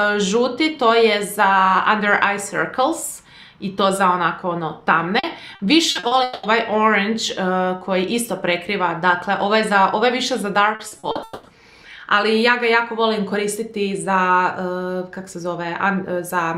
žuti, to je za under eye circles i to za onako ono tamne. Više volim ovaj orange koji isto prekriva, dakle ovaj, je ovaj više za dark spots ali ja ga jako volim koristiti za, e, kak se zove, e, za